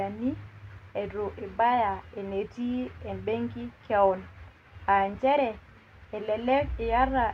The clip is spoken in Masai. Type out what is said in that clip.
eton itu ibaya enetii embenki kewon, aa nchere elelek iata